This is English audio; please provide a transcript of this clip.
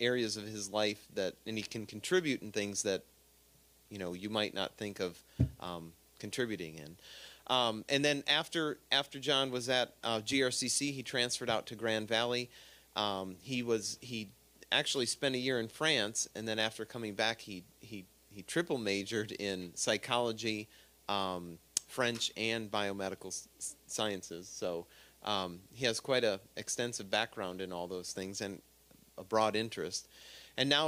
areas of his life that, and he can contribute in things that, you know, you might not think of um, contributing in. Um, and then after after John was at uh, GRCC, he transferred out to Grand Valley. Um, he was he actually spent a year in France, and then after coming back, he he he triple majored in psychology, um, French, and biomedical s- sciences. So um, he has quite a extensive background in all those things, and a broad interest. And now